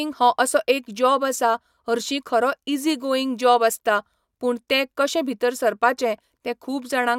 हो असो एक जॉब आसा हरशीं खरो इजी गोयींग जॉब आसता पूण ते कशें भितर सरपाचे तें खूब जाणांक